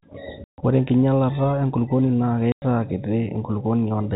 ore enkinyialata enkulupuoni naa keitaa kiti embulunoto oondaiki